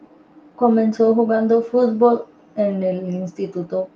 Comenzó jugando fútbol en el Instituto